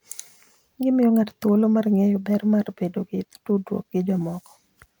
Gimiyo ng'ato thuolo mar ng'eyo ber mar bedo gi tudruok gi jomoko.